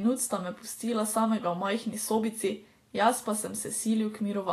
minut sta me pustila samega v majhni sobici, jaz pa sem se silil k